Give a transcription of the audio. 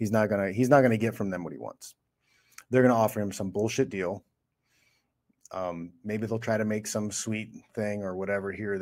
He's not gonna. He's not gonna get from them what he wants. They're gonna offer him some bullshit deal. Um, maybe they'll try to make some sweet thing or whatever here or